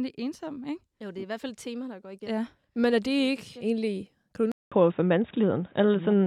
ensom, ikke? Jo, det er i hvert fald et tema, der går igen. Ja. Men er det ikke egentlig grundvilkåret for menneskeligheden? Eller altså sådan,